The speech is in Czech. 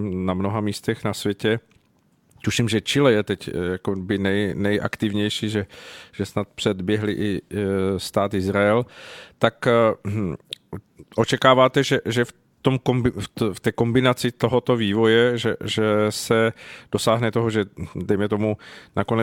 na mnoha místech na světě, Tuším, že Chile je teď eh, jako by nej, nejaktivnější, že, že snad předběhli i eh, stát Izrael. Tak eh, hm, očekáváte, že, že v tom kombi, v té kombinaci tohoto vývoje, že, že se dosáhne toho, že hm, dejme tomu nakonec